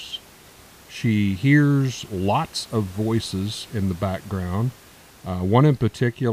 She hears lots of voices in the background uh, one in particular